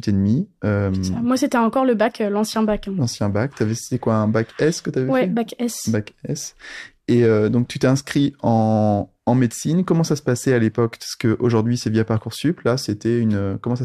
et demi. Euh, moi, c'était encore le bac, euh, l'ancien bac. L'ancien bac, c'était quoi, un bac S que tu avais ouais, bac S. Bac S. Et euh, donc, tu t'es inscrit en, en, médecine. Comment ça se passait à l'époque Parce qu'aujourd'hui, c'est via Parcoursup. Là, c'était une. Comment ça